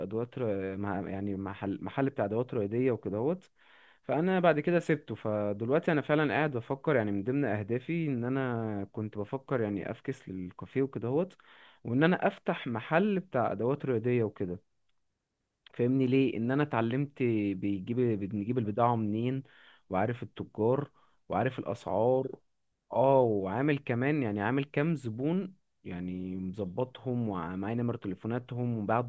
ادوات ر- مع يعني محل محل بتاع ادوات رياضيه وكدهوت فانا بعد كده سبته فدلوقتي انا فعلا قاعد بفكر يعني من ضمن اهدافي ان انا كنت بفكر يعني افكس للكافيه وكدهوت وان انا افتح محل بتاع ادوات رياضيه فاهمني ليه ان انا اتعلمت بيجيب بنجيب البضاعه منين وعارف التجار وعارف الاسعار اه وعامل كمان يعني عامل كام زبون يعني مظبطهم ومعايا نمر تليفوناتهم وبعض